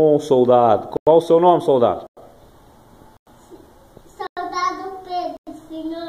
soldado. Qual o seu nome, soldado? Soldado Pedro, senhor.